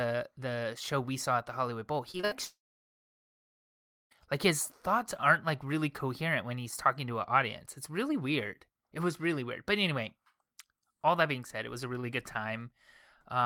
the the show we saw at the Hollywood Bowl, he like Like his thoughts aren't like really coherent when he's talking to an audience. It's really weird. It was really weird. But anyway, all that being said, it was a really good time. Um,